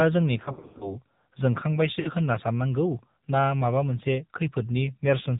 जोंनि खाफालखौ जोंखांबायसो होत्रा सात्रांगौ ना माबा मोनसे खैफोदनि नेर्सोनसो